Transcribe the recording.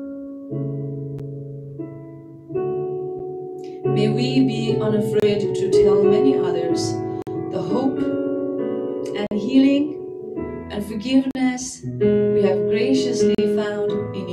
May we be unafraid to tell many others the hope and healing and forgiveness we have graciously found in